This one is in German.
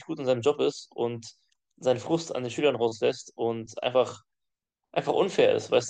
gut in seinem Job ist und seinen Frust an den Schülern rauslässt und einfach, einfach unfair ist, weißt